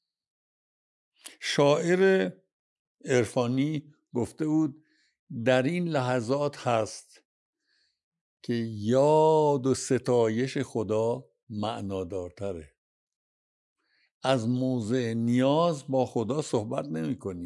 شاعر عرفانی گفته بود در این لحظات هست که یاد و ستایش خدا معنادارتره از موضع نیاز با خدا صحبت نمی کنیم